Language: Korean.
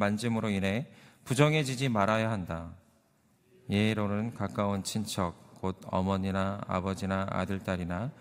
만짐으로 인해 부정해지지 말아야 한다. 예로는 가까운 친척, 곧 어머니나 아버지나 아들딸이나